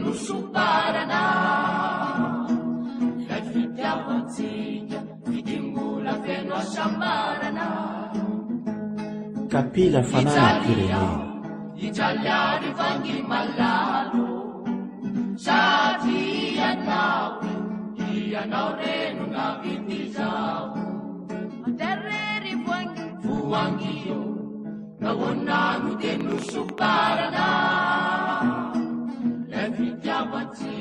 arana ilay fitiavantsika fitingolafianao sambarana kapilafanatyre hijalyary vany malalo safyanao ianao reno na fitizaho matareryvoan voanio naoananotenosombarana tabasika